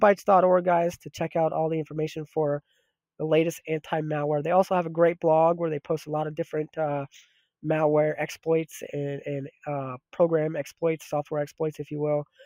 malwarebytes.org, guys, to check out all the information for the latest anti-malware. They also have a great blog where they post a lot of different uh, malware exploits and, and uh, program exploits, software exploits, if you will.